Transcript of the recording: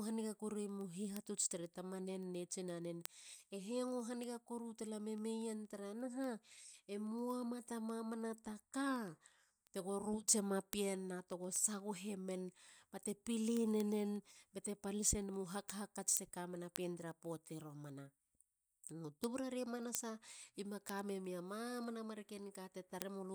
haniga korueiema u hihatuts, tra tamanen ne tsinanen. E hengo haniga koru tala me meien tare naha e moa noa ta mamana ta ka tego rutsema pien na togo sagohemen bbate pilemenen bate palise namu hakhakats te ka mena pien tra poati romana. Tuburare manasa i ma kamemeia mamanna marken ka te ttare mulu